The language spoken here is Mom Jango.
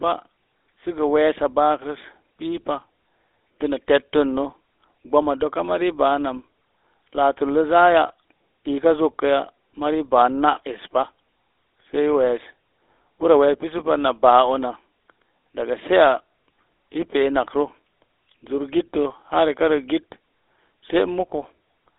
gə weesa baarəkrəs piipa dəna tetənnə ɓama doka mari baanam laatəllə zaya lika zokkəya mari ban na’ espa sai wees ura wees pisupa na baa una se'a, pe'ennakrə zurgittə haa rekarə git se’ mukə